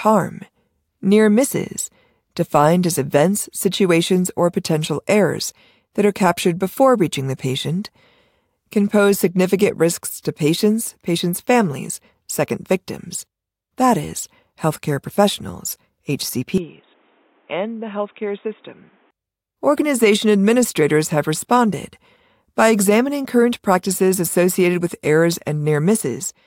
harm, near misses, defined as events, situations, or potential errors that are captured before reaching the patient can pose significant risks to patients, patients' families, second victims, that is, healthcare professionals, HCPs, and the healthcare system. Organization administrators have responded by examining current practices associated with errors and near misses